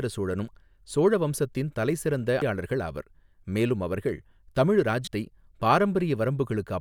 சோழனும் சோழ வம்சத்தின் தலைசிறந்த ஆட்சியாளர்கள் ஆவர், மேலும் அவர்கள் தமிழ் ராஜ்ஜியத்தை பாரம்பரிய வரம்புகளுக்கு